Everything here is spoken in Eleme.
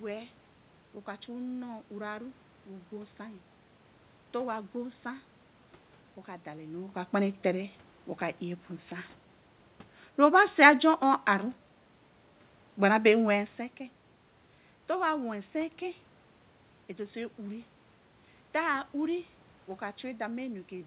we woka chu nno-ura wo gbo-nsa-ōh towa ogbo-nsa woka dala ɛnu raka gbara tera wokja ɛii-bo-nsa, ro ba si ajo oh ara gberebe ɛwe nsa ɛke, towa wel sa ɛke ɛdose ɛuuri. Ta uri woka chu demonu